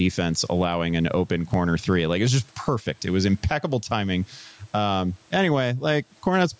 defense, allowing an open corner three. Like it was just perfect. It was impeccable timing um, anyway, like Kornet's